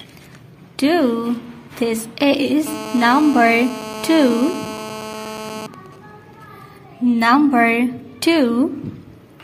2. This is number 2. Number 2.